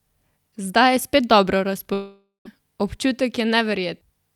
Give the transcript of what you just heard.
Zdaj je spet dobro razpoložen: "Občutek je neverjeten.